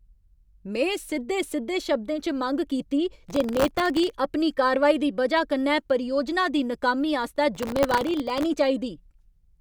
में सिद्धे सिद्धे शब्दें च मंग कीती जे नेता गी अपनी कारवाई दी बजाह् कन्नै परियोजना दी नकामी आस्तै जुम्मेवारी लैनी चाही दी।